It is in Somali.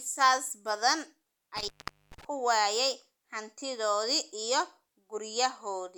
Qoysas badan ku waayay hantidoodii iyo guryahoodii.